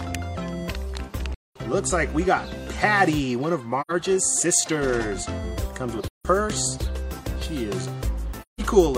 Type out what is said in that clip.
bag. Looks like we got Patty, one of Marge's sisters. Comes with purse. She is cool